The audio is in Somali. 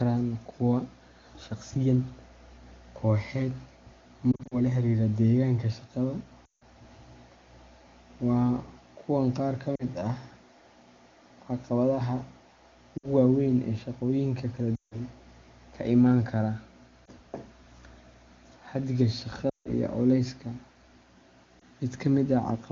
karaan kuwo shaqsiyan, kooxeed, ama kuwo la xiriira deegaanka shaqada. Waa kuwan qaar ka mid ah caqabadaha waaweyn ee shaqooyinka kala ka iman kara:Xaddiga Shaqada iyo Culeyska: Mid ka mid ah